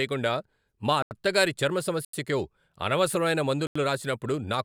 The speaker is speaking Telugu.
చేయకుండా మా అత్తగారి చర్మ సమస్యకు అనవసరమైన మందులు రాసినప్పుడు